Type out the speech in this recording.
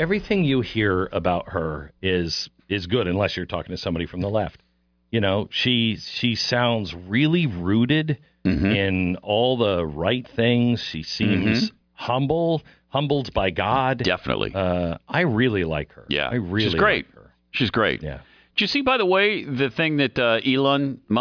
everything you hear about her is is good unless you're talking to somebody from the left. You know, she she sounds really rooted mm-hmm. in all the right things. She seems mm-hmm. humble, humbled by God. Definitely. Uh, I really like her. Yeah, I really. She's great. Like her. She's great. Yeah. Did you see, by the way, the thing that uh, Elon